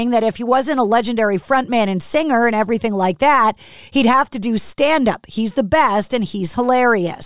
that if he wasn't a legendary frontman and singer and everything like that, he'd have to do stand up. He's the best and he's hilarious.